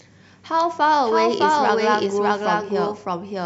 how far away is Raglan Grove from here